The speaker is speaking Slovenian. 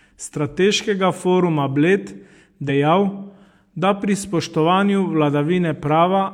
Strateškega foruma Bled dejal, da pri spoštovanju vladavine prava